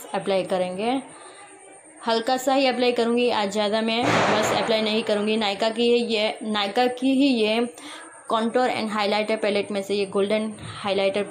apply करेंगे हल्का सा ही अप्लाई करूँगी आज ज़्यादा मैं बस अप्लाई नहीं करूँगी नायका की है ये नायका की ही ये कॉन्टोर एंड हाइलाइटर पैलेट में से ये गोल्डन हाइलाइटर